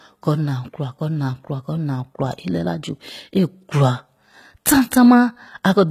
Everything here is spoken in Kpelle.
kɛ́ naa gula kɛ́ naa gula kɛ́ naa gula é lɛɛ la zu é gúla. Time támaa a kɛ́